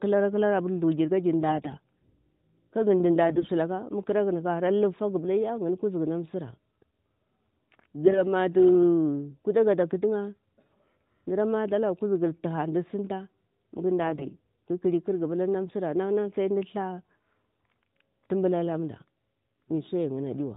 ƙalara-ƙa laraya kajir ɗahta, kajir ɗuɗahtu sulaka mu kha hara luffa ga pula ƙa hara gara matu kufaga ata ƙatu'ya mda mala laga kuzukur tuha mda sinlil ɗati ƙaliƙar kuzukuni msira nan na sai mda hara tumbul alamda suyarnini adiwa